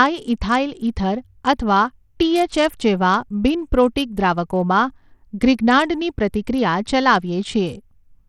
Diethyl ether અથવા THF જેવા બિન પ્રોટીક દ્રાવકોમાં ગ્રિગ્નાર્ડની પ્રતિક્રિયા ચલાવીએ છીએ.